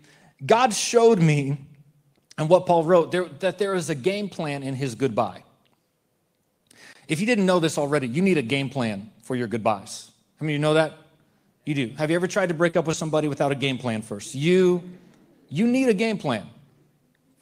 God showed me, and what Paul wrote, there, that there is a game plan in his goodbye. If you didn't know this already, you need a game plan for your goodbyes. How many of you know that? You do. Have you ever tried to break up with somebody without a game plan first? You, you need a game plan.